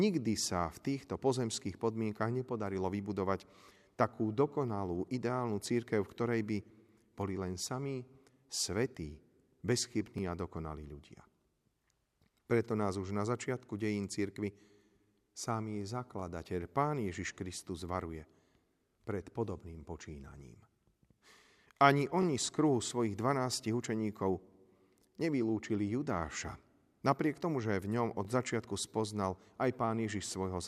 Nikdy sa v týchto pozemských podmienkach nepodarilo vybudovať takú dokonalú, ideálnu církev, v ktorej by boli len sami svetí, bezchybní a dokonalí ľudia. Preto nás už na začiatku dejín církvy sám jej zakladateľ, Pán Ježiš Kristus, varuje pred podobným počínaním. Ani oni z kruhu svojich dvanástich učeníkov nevylúčili Judáša, Napriek tomu, že v ňom od začiatku spoznal aj pán Ježiš svojho